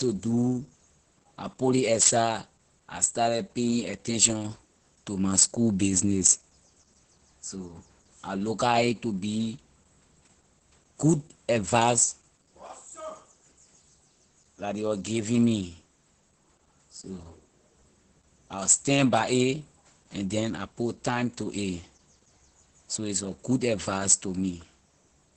to do I put ley aside I started paying attention to my school business so I looka it to be good advise la ley was giving me so I will stand by a and then I put time to a so it’s a good advise to me.